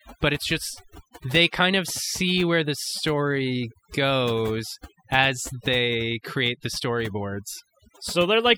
but it's just they kind of see where the story goes as they create the storyboards. So they're like